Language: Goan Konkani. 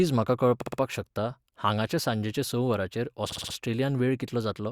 म्हाका कळपाक शकता, हांगांचे सांजेचे स वरांचेर ऑस्ट्रेलियांत वेळ कितलो जातलो?